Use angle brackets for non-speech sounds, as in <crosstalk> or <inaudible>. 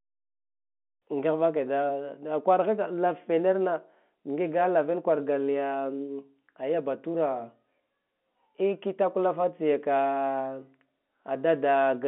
ngigh rake da-do kwarehe kwaraka da kva fenarna niga laven kwarga liya <hesitation> ya baturo nyi kitwala fatsiya ka dada